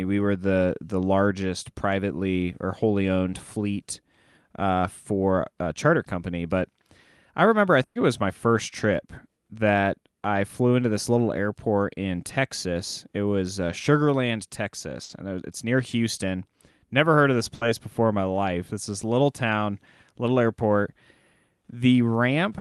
We were the the largest privately or wholly owned fleet uh, for a charter company. But I remember, I think it was my first trip that I flew into this little airport in Texas. It was uh, Sugar Land, Texas, and it's near Houston. Never heard of this place before in my life. It's this little town little airport. The ramp